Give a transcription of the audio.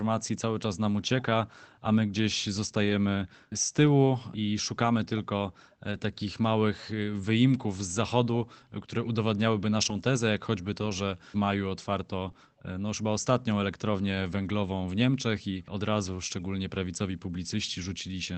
cały czas nam ucieka, a my gdzieś zostajemy z tyłu i szukamy tylko e, takich małych e, wyimków z zachodu, które udowadniałyby naszą tezę, jak choćby to, że w maju otwarto E, no już chyba ostatnią elektrownię węglową w Niemczech i od razu szczególnie prawicowi publicyści rzucili się